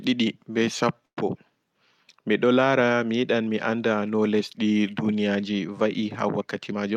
ɗiɗi be sappo mi ɗo lara mi yiɗan mi anda no lesdi duniyaji wa'I ha wakkati maajum